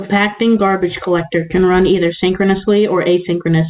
compacting garbage collector can run either synchronously or asynchronously